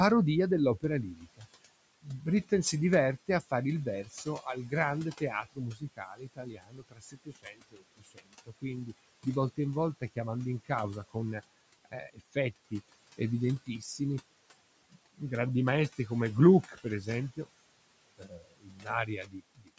parodia dell'opera lirica. Britten si diverte a fare il verso al grande teatro musicale italiano tra 700 e 800, quindi di volta in volta chiamando in causa con eh, effetti evidentissimi grandi maestri come Gluck, per esempio, eh, in un'area di, di,